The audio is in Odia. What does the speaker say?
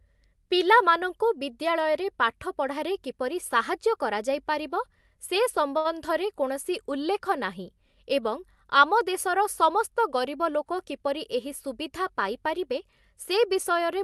ପିଲାମାନଙ୍କୁ ବିଦ୍ୟାଳୟରେ ପାଠ ପଢ଼ାରେ କିପରି ସାହାଯ୍ୟ କରାଯାଇପାରିବ ସେ ସମ୍ବନ୍ଧରେ କୌଣସି ଉଲ୍ଲେଖ ନାହିଁ ଏବଂ ଆମ ଦେଶର ସମସ୍ତ ଗରିବ ଲୋକ କିପରି ଏହି ସୁବିଧା ପାଇପାରିବେ ସେ ବିଷୟରେ